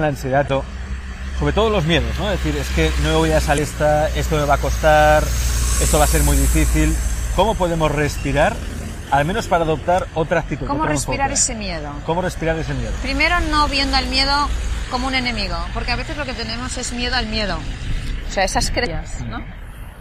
la ansiedad, miedo, sobre todo los miedos, ¿no? Es decir, es que no voy a salir esta, esto me va a costar, esto va a ser muy difícil. ¿Cómo podemos respirar al menos para adoptar otra actitud. ¿Cómo respirar ese miedo? ¿Cómo respirar ese miedo? Primero no viendo al miedo como un enemigo, porque a veces lo que tenemos es miedo al miedo, o sea, esas creencias, ¿no?